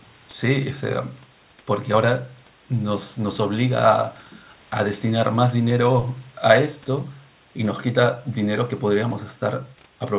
Sí, o sea, porque ahora nos, nos obliga a, a destinar más dinero a esto y nos quita dinero que podríamos estar